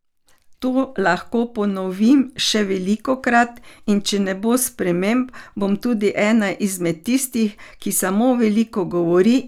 To lahko ponovim še velikokrat in če ne bo sprememb, bom tudi ena izmed tistih, ki samo veliko govori